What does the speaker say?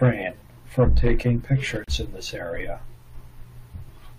refrain from taking pictures in this area.